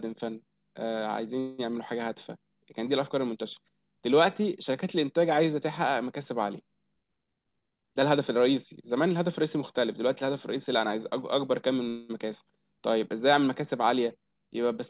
فن آه عايزين يعملوا حاجه هادفه كان دي الافكار المنتشره دلوقتي شركات الانتاج عايزه تحقق مكاسب عاليه ده الهدف الرئيسي زمان الهدف الرئيسي مختلف دلوقتي الهدف الرئيسي لا انا عايز أج- اكبر كم من المكاسب طيب ازاي اعمل مكاسب عاليه يبقى